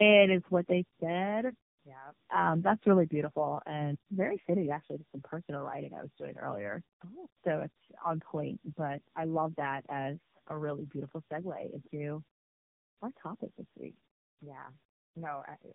bit, is what they said. Yeah. Um, that's really beautiful and very fitting actually to some personal writing I was doing earlier. Oh. So it's on point, but I love that as a really beautiful segue into our topic this week. Yeah. No, I,